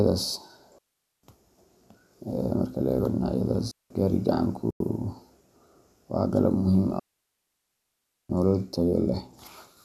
eego dhinacyadaas, gaadhi-gacanku waa qalab muhiim ah nolol tayo leh.